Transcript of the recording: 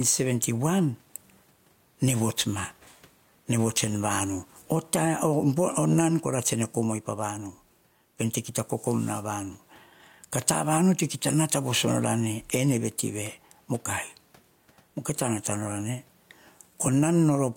seventy one, nene vuts ma, ne vuts en vanu, nan kora tse kom ei pa vanu, pene to kita kokom nu a vanu. Ka tavanu, to kita nata voso nor ene ve teve, mukai, mukai to nata nor ame, o nom nor op